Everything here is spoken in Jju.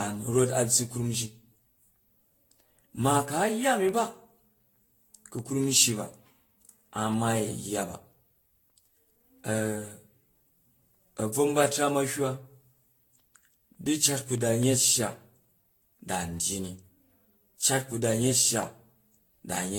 yani rot a̱ byyi krum ji, ma ku a̱yya a̱ mi ba, ku krum n shyi ba a̱ maai ayya ba a̱bnvom ba̱tramm a̱ hywa di cat ku̱ dan yet shya da n dyyi ni, cat ku̱ dan yet shya da